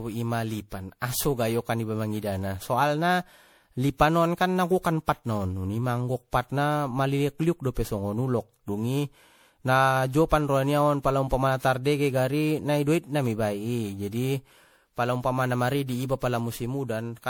ima lipan aso gayokan iba mangidana soalna lipan on kan na gokan pat na on oni manggok patna maliuk liuk dope songon ulok dungi na jopan roai nia on pala umpama tardege gari na doit na mei ibai i jadi pala umpama maridi iba pala musim udan